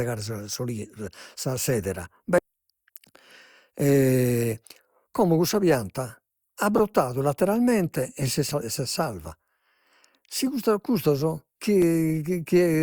segare s'edera, bè como cussa pianta ha brottadu lateralmente e s'est e s'est salva, si cus- custos chi chi